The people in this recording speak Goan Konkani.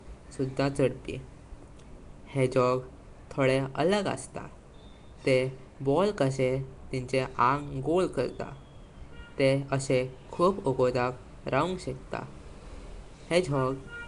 सुद्धा चडपी। हेजहॉग थोडे अलग असतात। तेह बोल कश्ये तिंचे आंग गोल करता। तेह अशे खूप वगोत रवुंग शकता। हेजहॉग